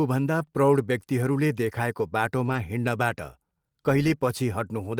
आफूभन्दा प्रौढ व्यक्तिहरूले देखाएको बाटोमा हिँड्नबाट कहिले पछि हट्नुहुँदैन।